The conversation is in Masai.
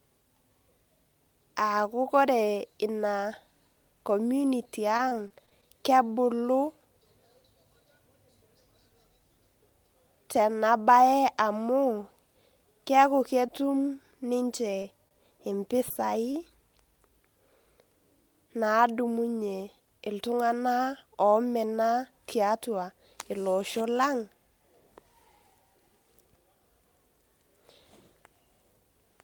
aaku kore ina community ang' kebulu, tenabae amu, keeku ketum ninche impisai, naadumunye iltung'anak omena tiatua ilosho lang',